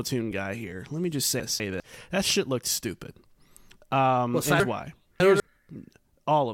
Splatoon guy here, let me just say this: that shit looked stupid. Um, well, and here's order? why. All